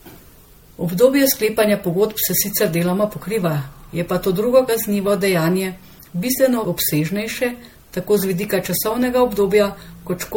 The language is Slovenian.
Obdobje sklepanja pogodb se sicer deloma pokriva, je pa to drugo kaznivo dejanje bistveno obsežnejše tako z vidika časovnega obdobja kot